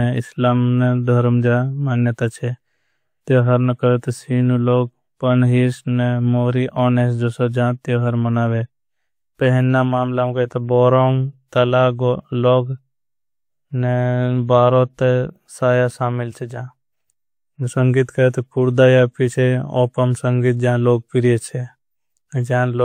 इसलमन धरम जान मांनेता छे न। कहे थे सीनु लोग पन हीस ने मोरी आनेस जो सजान तेहर। मनावे मामलाम कहे तो बोरां तलाग लोग ने। बारोत साया सामिल चे संगीत कहे तो कुर्दाया पिछे ओपं। संगीत जान लोग पिरिये छे जान